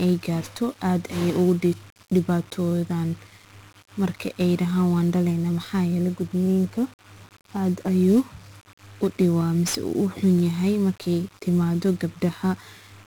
ey garto aad aye ugudibatodan marki ey daxan wandalena mx yele gudninka aad ayu uxumaxay marki ey timado gebdaxa